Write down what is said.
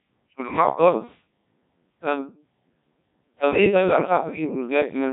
مش مجمعه خالص استنى طب إيه طيب لا مش عارف أجيبه مش جاي في دماغي